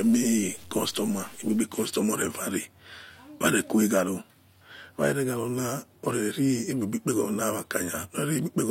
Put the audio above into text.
uremi customa egbebi customer orevare wareque garo wakhe regharona oreregbebi'kpegoro na wonakamyi nory egebikpegorona